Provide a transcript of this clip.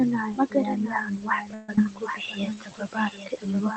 "Ma garanayo ciyaaryahan wax badan ku bixiya tababarka iyo waqtiga